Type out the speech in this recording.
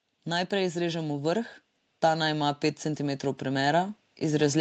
Najprej izrežemo vrh, ta naj ima pet centimetrov premera, izrezljani